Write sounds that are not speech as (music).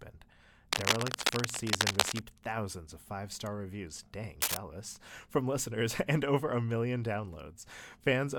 opened. Derelict's first season received thousands of five star reviews, dang jealous, from listeners (laughs) and over a million downloads. Fans